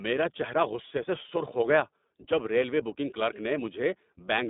میرا چہرہ غصے سے سرخ ہو گیا جب ریلوے بکنگ کلرک نے مجھے بنگلور